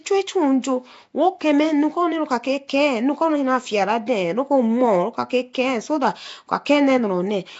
chu ɛchu re-jo wo kema ɛnu kuu re-ga gbare ɛke-e jasi chu n-jo we kamaa enun ku-u re oka ke be ke-e ɛnu kuu re afii re-aden re kuu omo re oka ke ɛke-e so that oka oke-e ne naa-re-oneh